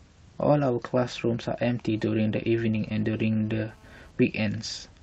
all our school classrooms are empty during the evenings and during the weekends